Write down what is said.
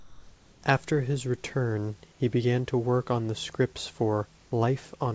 After his return, he began to work on the scripts for "Life on